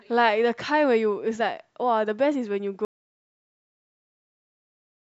like the kind when you is like !wow! the best is when you go right